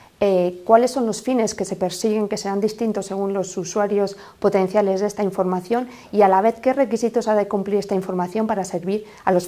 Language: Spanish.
eh, cuáles son los fines que se persiguen, que sean distintos según los usuarios potenciales de esta información y a la vez qué requisitos ha de cumplir esta información para servir a los